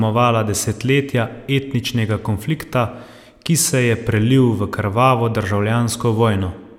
zaznamovala desetletja etničnega konflikta, ki se je prelil v krvavo državljansko vojno.